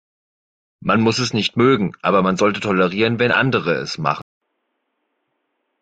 Man muss es nicht mögen, aber man sollte tolerieren, wenn andere es machen.